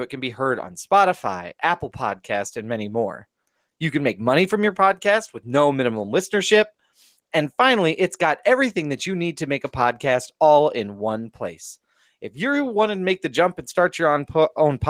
it can be heard on Spotify, Apple Podcast, and many more. You can make money from your podcast with no minimum listenership. And finally, it's got everything that you need to make a podcast all in one place. If you want to make the jump and start your own, podcast,